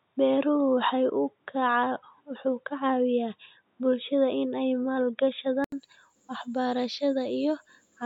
beeruhu waxa uu ka caawiyaa bulshada in ay maal gashadaan waxbarashada iyo